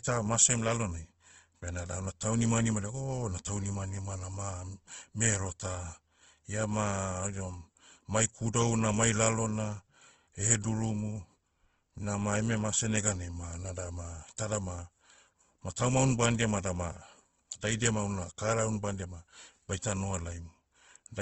baita masem lalonai, benada una taunimanima deg o, una taunimanima na ma, mero ta. Ia ma, oidiam, mai kudouna mai lalona, ehedurumu. Ina ma eme mase neganai ma nada ma, tada ma, ma tauma unbandia ma dama, daidia ma una kara unbandia ma, baita noho laim.